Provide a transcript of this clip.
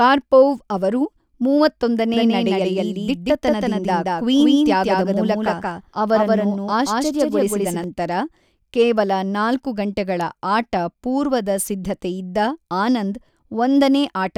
Karpov ಅವರು ಮೂವತ್ತೊಂದನೇ ನಡೆಯಲ್ಲಿ ದಿಟ್ಟತನದಿಂದ ಕ್ವೀನ್ ತ್ಯಾಗದ ಮೂಲಕ ಅವರನ್ನು ಆಶ್ಚರ್ಯಗೊಳಿಸಿದ ನಂತರ, ಕೇವಲ ನಾಲ್ಕು ಗಂಟೆಗಳ ಆಟ-ಪೂರ್ವದ ಸಿದ್ಧತೆಯಿದ್ದ ಆನಂದ್ ಒಂದನೇ